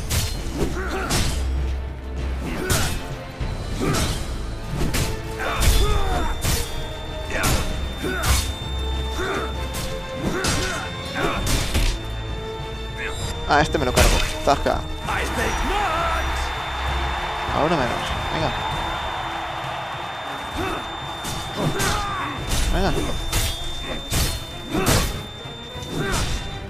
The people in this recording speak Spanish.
Ah, este me lo cargo. ¡Zasca! A uno menos. Venga. Venga.